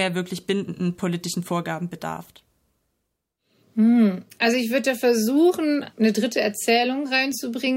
wirklich bindenden politischen Vorgaben bedarf. Hm, also ich würde da versuchen, eine dritte Erzählung reinzubringen.